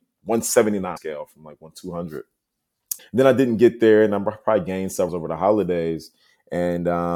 179 scale from like 1 200. Then I didn't get there, and I probably gained several over the holidays. And